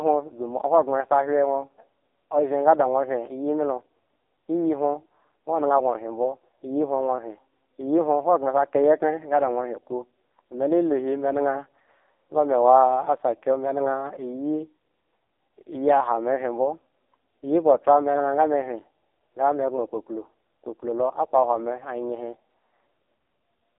hwon, hogbren sa wen ŋwo ozhen nga iyi me lo iyi hwon, hogbren sa wen ŋwo ozhen nga ada ŋwo sa hwin a iyi me lo. iyi hwon ŋwo naha gŋo wen mbo iyi hon ŋwo hwen iyi hwon hogbren sa ka yikhren nga da ŋwo hwin ku me la lu hi me naha omba me wo assakio me naha iyi iyi ha me hwin mbo iyi bo tra me naha nga me hwin nga me gboŋ kpukplu kpukplu lo a kpohwo me anye he.